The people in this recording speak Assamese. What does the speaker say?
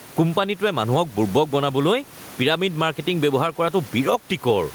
কোম্পানীটোৱে মানুহক বুৰ্বক বনাবলৈ পিৰামিড মাৰ্কেটিং ব্যৱহাৰ কৰাটো বিৰক্তিকৰ।